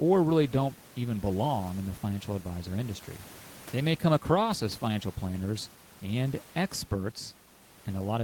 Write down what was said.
or really don't even belong in the financial advisor industry. They may come across as financial planners and experts in a lot of